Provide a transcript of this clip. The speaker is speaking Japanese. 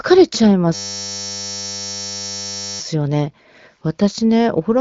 疲れちゃいますよね私ねお風呂